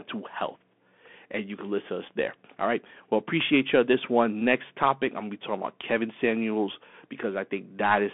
mental health and you can listen to us there. All right. Well, appreciate you. This one next topic, I'm gonna be talking about Kevin Samuels because I think that is